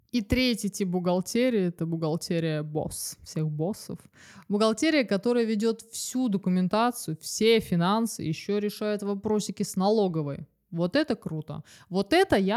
И третий тип бухгалтерии — это бухгалтерия босс, всех боссов. Бухгалтерия, которая ведет всю документацию, все финансы, еще решает вопросики с налоговой. Вот это круто. Вот это я